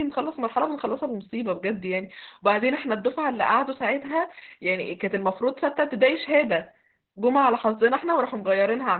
نخلص مرحله بنخلصها بمصيبه بجد يعني وبعدين احنا الدفعه اللي قعدوا ساعتها يعني كانت المفروض سته ابتدائي شهاده جمعه على حظنا احنا وراحوا مغيرينها